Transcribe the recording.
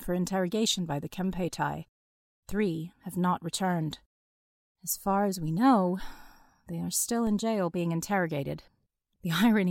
for interrogation by the Kempeitai. Three have not returned. As far as we know, they are still in jail being interrogated the irony